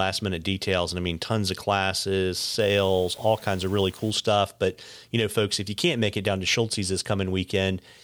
last minute details. And I mean, tons of classes, sales, all kinds of really cool stuff. But, you know, folks, if you can't make it down to Schultz's this coming weekend,